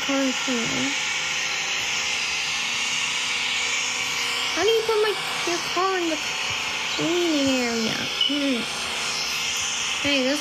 car in here. put my your car in the cleaning area. Hmm. Hey, this